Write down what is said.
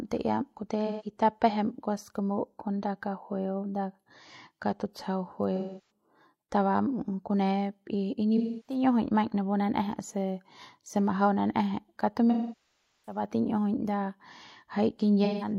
ta'iam kute tapjem kuas kumu kon kauk jueu nda y nda kauk tutsjau jueu tabam kunep y y ni tin'iujuiñ maiñ napu nan'eje se se majau nan'eje kaung tumem tin'iujuiñ nda ngjai kingyie